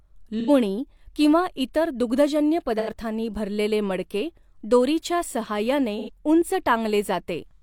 लोणी किंवा इतर दुग्धजन्य पदार्थांनी भरलेले मडके दोरीच्या सहाय्याने उंच टांगले जाते.